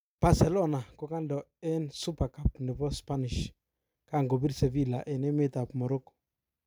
Bercelona kokando eng Super Cup nebo Spanish kan kobirb Sevilla en emet ab Morroco.